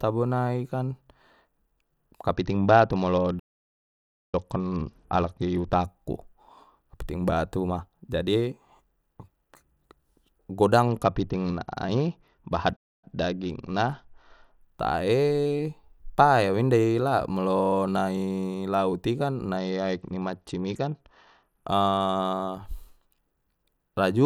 natabao nai kan, kapiting batu molo dokkon alak i uta ku kapiting batu ma jadi, godang kapiting nai bahat daging na tae payau inda i laut molo na i lauti kan na i aek ni maccim i kan rajungan